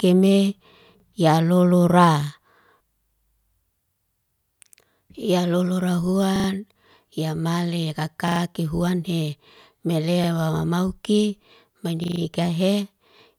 hakeme. Yaa lolora yaa lolora huwan. Yaa male kakaki huwan he. Melea wawamauki. Manikahe.